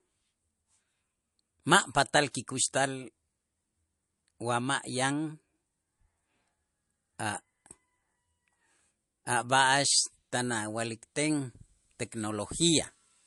ma' patal kikuxtal wa ma' yan a' a' b'a'ax tan awa'likten tecnología